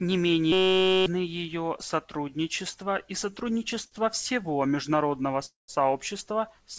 Не менее ее сотрудничество и сотрудничество всего международного сообщества с